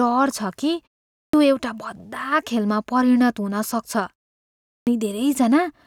डर छ कि यो एउटा भद्दा खेलमा परिणत हुन सक्छ अनि धेरैजना